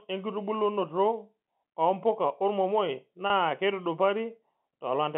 enkitubulunoto oo mpuka ormomoi naa keitudupari too